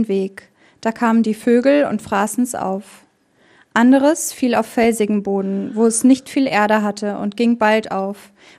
Weg. Da kamen die Vögel und fraßen's auf. Anderes fiel auf felsigen Boden, wo es nicht viel Erde hatte und ging bald auf,